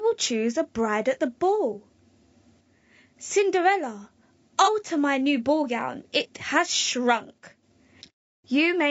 will choose a bride at the ball. Cinderella, alter my new ball gown, it has shrunk, you may